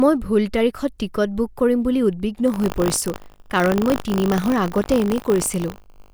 মই ভুল তাৰিখত টিকট বুক কৰিম বুলি উদ্বিগ্ন হৈ পৰিছোঁ কাৰণ মই তিনি মাহৰ আগতে এনে কৰিছিলোঁ।